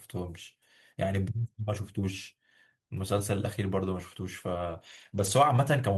شفتهمش يعني البرنس ما شفتوش المسلسل الأخير برضو ما شفتوش ف بس هو عامة